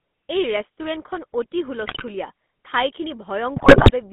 এই ৰেষ্টুৰেণ্টখন অতি হুলস্থূলীয়া, ঠাইখিনি ভয়ংকৰভাৱে